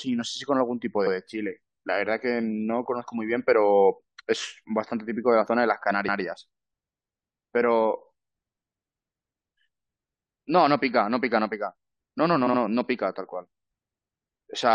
y no sé si con algún tipo de chile. La verdad que no conozco muy bien, pero es bastante típico de la zona de las Canarias. Pero no, no pica, no pica, no pica. No, no, no, no pica tal cual. O sea,